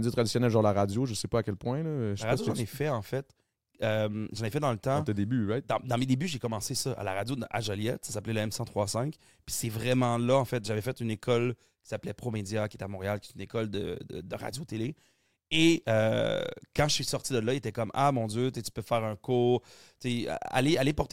médias traditionnels, genre la radio, je sais pas à quel point. Là. la radio, j'en ai fait, en fait. Euh, j'en ai fait dans le temps. Dans mes débuts, j'ai commencé ça à la radio à Joliette. Ça s'appelait la M1035. Puis c'est vraiment là, en fait, j'avais fait une école qui s'appelait Promédia, qui est à Montréal, qui est une école de, radio-télé. Et euh, quand je suis sorti de là, il était comme Ah mon Dieu, tu peux faire un cours. Allez, porter